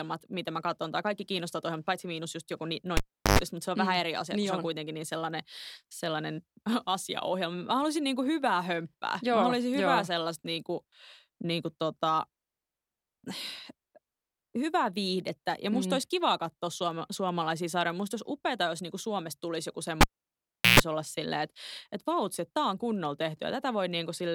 ohjelmat, mitä mä katson, tai kaikki kiinnostavat ohjelmat, paitsi miinus just joku ni- noin uutista, mutta se on mm. vähän eri asia, niin kun on. se on kuitenkin niin sellainen, sellainen asiaohjelma. Mä haluaisin niin kuin hyvää hömppää. Joo, mä haluaisin hyvää joo. sellaista niin kuin, niin kuin tota, hyvää viihdettä. Ja musta mm. olisi kiva katsoa suoma- suomalaisia sarjoja. Musta olisi upeaa, jos niinku Suomesta tulisi joku semmoinen voisi olla silleen, että et vautsi, että tämä on kunnolla tehty. Ja tätä voi niinku silleen